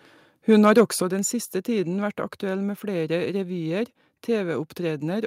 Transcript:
Hun har også den siste tiden vært aktuell med flere revyer , tv-opptredener